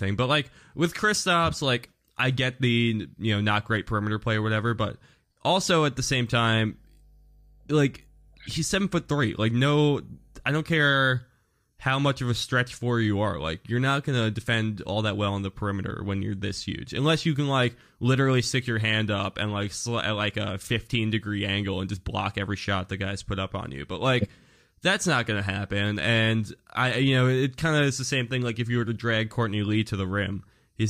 But like with Kristaps, like I get the you know not great perimeter play or whatever, but also at the same time, like he's seven foot three. Like no, I don't care how much of a stretch four you are. Like you're not gonna defend all that well on the perimeter when you're this huge, unless you can like literally stick your hand up and like sl- at like a 15 degree angle and just block every shot the guys put up on you. But like. That's not going to happen, and I, you know, it kind of is the same thing. Like if you were to drag Courtney Lee to the rim, he's